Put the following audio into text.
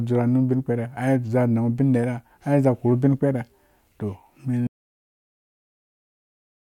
dzur ngha nu bin kpɛrɛ ai za nanghu bin nera a za korhu bin kpɛrɛ men